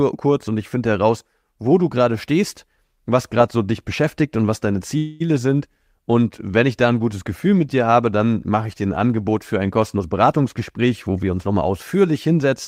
kur kurz und ich finde heraus, wo du gerade stehst, was gerade so dich beschäftigt und was deine Ziele sind und wenn ich da ein gutes Gefühl mit dir habe, dann mache ich dir ein Angebot für ein kostenloses Beratungsgespräch, wo wir uns nochmal ausführlich hinsetzen,